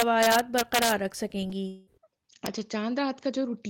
روایات برقرار رکھ سکیں گی اچھا چاند رات کا جو روٹین